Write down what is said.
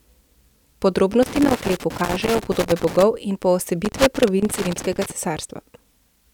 Podrobnosti na oklepu kažejo podobe bogov in poosebitve provinc rimskega cesarstva.